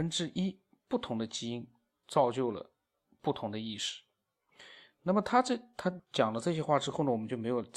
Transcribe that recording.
分之一不同的基因造就了。不同的意识。那么他这他讲了这些话之后呢，我们就没有再